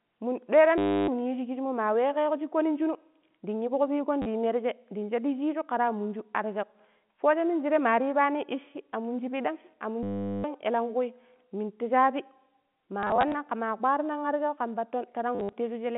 minu doi taminai minu yishi kishimo ma wekeko shikko nong shinu dan ibugo shikko dang merije dang shadu shiju kera munju arshau fushe minje mari ibani ibishi a munshi pidam a munji kuim elenkui minu ta shaabi ma wanna kema kparan arshau kan patton tarang watteju